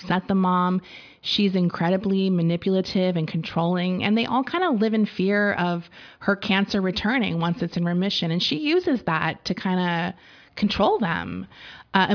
upset the mom. She's incredibly manipulative and controlling, and they all kind of live in fear of her cancer returning once it's in remission. And she uses that to kind of control them uh,